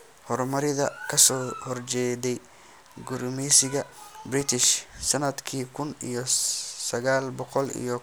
xornimada kasoo horjeeday gumeysigii British. Sannadkii kun iyo sagaal boqol iyo